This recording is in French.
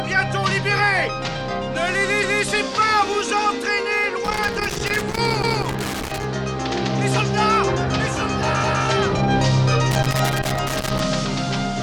bientôt libérée Ne les laissez pas vous entraîner loin de chez vous Les soldats Les soldats